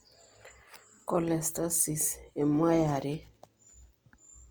Cholestasis emua yare?